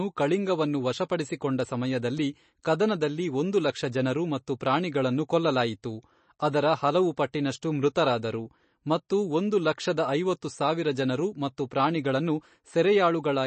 ಕಳಿಂಗವನ್ನು ವಶಪಡಿಸಿಕೊಂಡ ಸಮಯದಲ್ಲಿ, ಕದನದಲ್ಲಿ ಒಂದು ಲಕ್ಷ ಜನರು ಮತ್ತು ಪ್ರಾಣಿಗಳನ್ನು ಕೊಲ್ಲಲಾಯಿತು, ಅದರ ಹಲವು ಪಟ್ಟಿನಷ್ಟು ಮೃತರಾದರು, ಮತ್ತು ಒಂದು ಲಕ್ಷದ ಐವತ್ತು ಸಾವಿರ ಜನರು ಮತ್ತು ಪ್ರಾಣಿಗಳನ್ನು ಸೆರೆಯಾಳುಗಳಾಗಿ